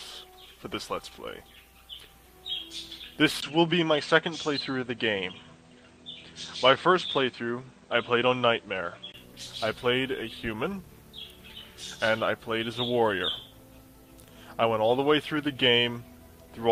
for this Let's Play. This will be my second playthrough of the game. My first playthrough, I played on Nightmare. I played a human, and I played as a warrior. I went all the way through the game, through